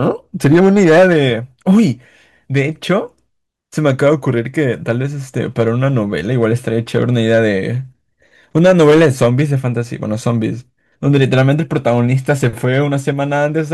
¿no? Sería buena idea de... Uy, de hecho. Se me acaba de ocurrir que tal vez este, para una novela igual estaría chévere una idea de... Una novela de zombies, de fantasía, bueno, zombies. Donde literalmente el protagonista se fue una semana antes